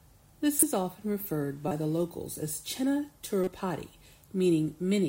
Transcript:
This is often referred by the locals as "Chinna Tirupati", meaning mini